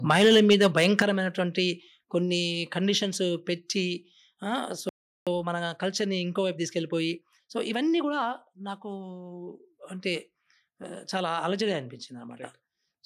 మహిళల మీద భయంకరమైనటువంటి కొన్ని కండిషన్స్ పెట్టి సో మన కల్చర్ని ఇంకోవైపు తీసుకెళ్ళిపోయి సో ఇవన్నీ కూడా నాకు అంటే చాలా అలజడి అనిపించింది అనమాట